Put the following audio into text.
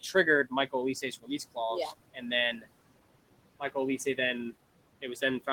triggered Michael Olise's release clause, yeah. and then Michael Olise then it was then found